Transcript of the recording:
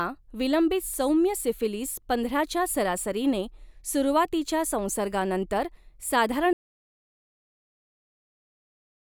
विलंबित सौम्य सिफिलीस पंधराच्या सरासरीने, सुरुवातीच्या संसर्गानंतर साधारणतहा